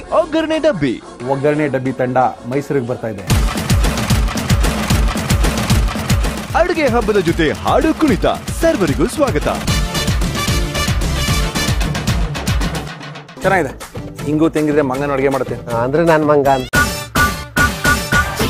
ಒಗ್ಗರಣೆ ಡಬ್ಬಿ ಒಗ್ಗರಣೆ ಡಬ್ಬಿ ತಂಡ ಮೈಸೂರಿಗೆ ಬರ್ತಾ ಇದೆ ಅಡುಗೆ ಹಬ್ಬದ ಜೊತೆ ಹಾಡು ಕುಣಿತ ಸರ್ವರಿಗೂ ಸ್ವಾಗತ ಚೆನ್ನಾಗಿದೆ ಹಿಂಗು ತೆಂಗಿದ್ರೆ ಮಂಗನ ಅಡುಗೆ ಮಾಡುತ್ತೆ ಅಂದ್ರೆ ನಾನು ಮಂಗ